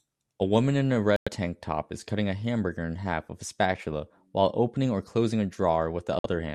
A woman in a red tank top is cutting a hamburger in half with a spatula while opening or closing a drawer with the other